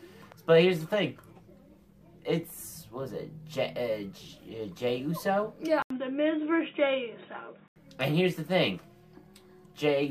But here's the thing. It's was it Jay, uh, Yeah, uh, Uso? Yeah, the Miz versus Jay Uso. And here's the thing. Jay,